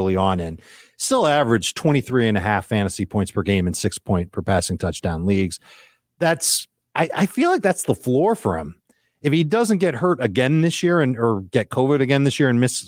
on in, still averaged 23 and a half fantasy points per game and six point per passing touchdown leagues. That's I, I feel like that's the floor for him. If he doesn't get hurt again this year and or get COVID again this year and miss,